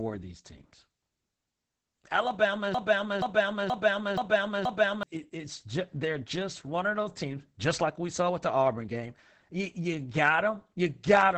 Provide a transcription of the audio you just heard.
four of these teams. Alabama is it, it's ju- they're just one of those teams, just like we saw with the Auburn game. You, you got them, you got